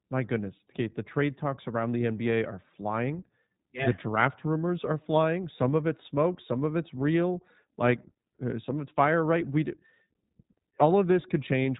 my goodness, Keith, the trade talks around the NBA are flying. Yeah. The draft rumors are flying. Some of it's smoke, some of it's real, like uh, some of it's fire. Right? We do. All of this could change